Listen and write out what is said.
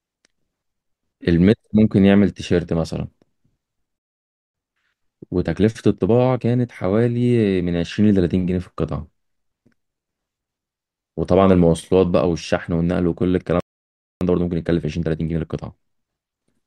المتر ممكن يعمل تيشيرت مثلا وتكلفة الطباعة كانت حوالي من 20 ل 30 جنيه في القطعة وطبعا المواصلات بقى والشحن والنقل وكل الكلام ده برضه ممكن يتكلف 20 30 جنيه للقطعة